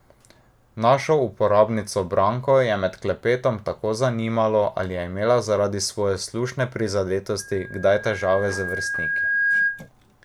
Našo uporabnico Branko je med klepetom tako zanimalo, ali je imela zaradi svoje slušne prizadetosti kdaj težave z vrstniki.